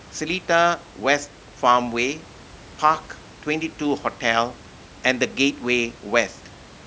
Seletar West Farmway Park Twenty two Hotel and The Gateway West